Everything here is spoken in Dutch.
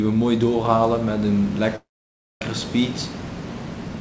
we mooi doorhalen met een lekkere speed.